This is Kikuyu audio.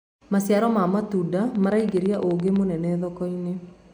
maciaro ma matunda maraingiria ugii munene thoko-inĩ